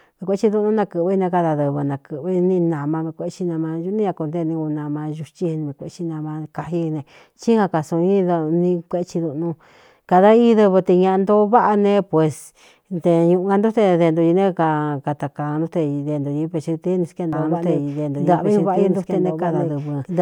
vi kuētsi duꞌnu nakɨ̄ꞌvɨ̄ i ne kádadɨvɨ nakɨ̄ꞌvɨ ní nāma mi kuētsi nama ñuꞌné ña kunté ní u nama ñuthi n miikuēsi nama kají ne cí ga kasuun ni doni kuéti duꞌnu kada íi dɨvɨ te ñaꞌa ntōo váꞌā ne pués te ñūꞌu ga ntú te dento ī ne ka katakaan nú te dento ɨ peɨdinské é ntōo váꞌā ne dāꞌvi uvaꞌa i ntute né kada dɨvɨ̄